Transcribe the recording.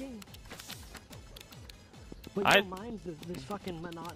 But I... you don't mind the, this fucking monotonous